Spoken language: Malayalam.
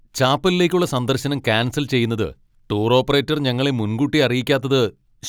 ചാപ്പലിലേക്കുള്ള സന്ദർശനം ക്യാൻസൽ ചെയ്യുന്നത് ടൂർ ഓപ്പറേറ്റർ ഞങ്ങളെ മുൻകൂട്ടി അറിയിക്കാത്തത്